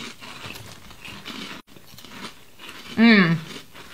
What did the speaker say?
Mmm